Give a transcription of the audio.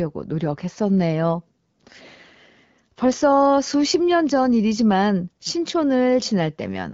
노력했었네요. 벌써 수십 년 전 일이지만 신촌을 지날 때면